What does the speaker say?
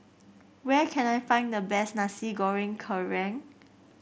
where can I find the best Nasi Goreng Kerang